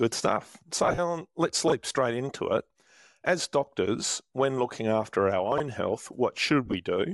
Good stuff. So, Helen, let's leap straight into it. As doctors, when looking after our own health, what should we do